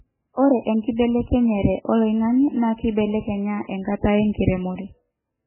Ore enkibelekenyere oloingange naa keibelekeny enkata enkiremore